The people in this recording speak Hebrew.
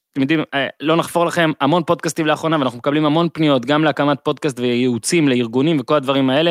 אתם יודעים, אה, לא נחפור לכם, המון פודקאסטים לאחרונה, ואנחנו מקבלים המון פניות, גם להקמת פודקאסט וייעוצים לארגונים וכל הדברים האלה,